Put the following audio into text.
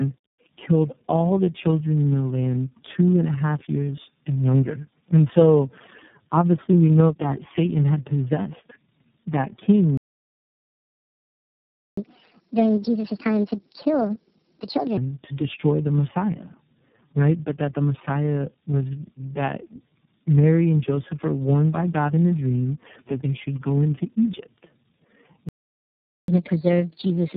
killed all the children in the land two and a half years and younger. And so, obviously, we note that Satan had possessed that king during Jesus' time to kill the children, to destroy the Messiah, right? But that the Messiah was that Mary and Joseph were warned by God in a dream that they should go into Egypt and it preserved Jesus'